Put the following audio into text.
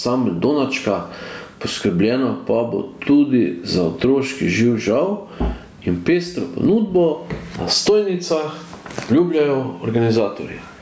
ansambel Donačka, poskrbljeno pa bo tudi za otroški živ žav in pestro ponudbo na stojnicah, obljubljajo organizatorji.